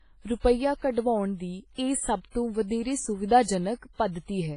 ਰੁਪੱਈਆ ਕਢਵਾਉਣ ਦੀ ਇਹ ਸਭ ਤੋਂ ਵਧੇਰੇ ਸੁਵਿਧਾਜਨਕ ਪੱਧਤੀ ਹੈ।